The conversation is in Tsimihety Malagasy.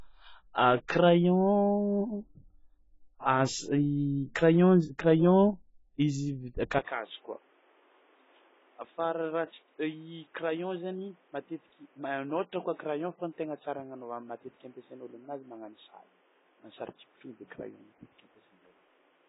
A crayon as- i crayon z- crayon izy vita kakazo koa, fa raha rats- i crayon zany matetiky manôratra koa crayon fao ny tegna tsara agnanaova matetiky ampiasain'ôlo aminazy magnano sary, magnano sarin-tsikotra io de crayon matetiky ampiasain'ôlogno.